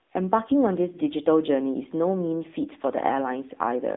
embarking on this digital journey is no mean feat for airlines either